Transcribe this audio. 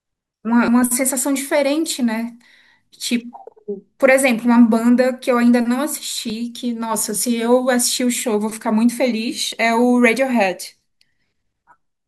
uma, uma sensação diferente, né? Tipo, por exemplo, uma banda que eu ainda não assisti, que, nossa, se eu assistir o show, eu vou ficar muito feliz, é o Radiohead.